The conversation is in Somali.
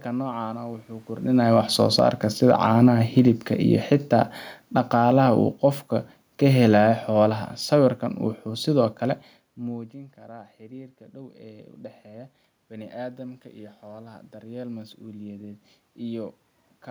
noocan ah wuxuu kordhiyaa wax-soo-saarka, sida caanaha, hilibka, iyo xitaa dhaqaalaha uu qofka ka helayo xoolaha. Sawirka wuxuu sidoo kale muujin karaa xiriirka dhow ee u dhexeeya bini’aadamka iyo xoolaha daryeel, mas’uuliyad, iyo